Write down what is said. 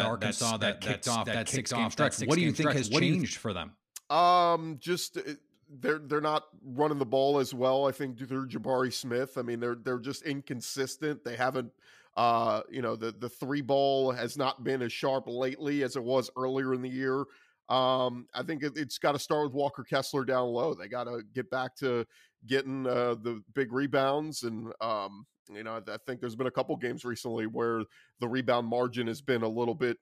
to Arkansas that that's that kicked off that six game stretch. What do you think has changed for them? Um, just uh, they're they're not running the ball as well. I think through Jabari Smith. I mean, they're they're just inconsistent. They haven't uh, you know, the the three ball has not been as sharp lately as it was earlier in the year. Um, I think it, has got to start with Walker Kessler down low. They got to get back to getting uh, the big rebounds, and um, you know, I think there's been a couple games recently where the rebound margin has been a little bit